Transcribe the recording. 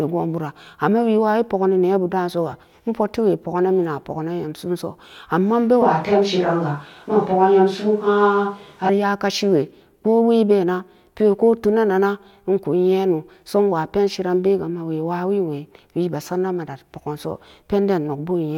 goonburan amma wii-wayi poggani nebu da'ansoga infottiwe pogganan minan poggananyam soono so amma inbewa tem shiranga imma poggan nyam soon ha'an har'iyakaciwe ko we bena kotunanana inkun nyeno. so nna pen shiranbega immawe wawinween riba saronan emate pogganso penden nogbo